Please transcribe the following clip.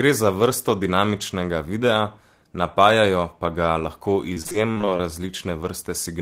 Gre za vrsto dinamičnega videa, napajajo pa ga lahko izjemno različne vrste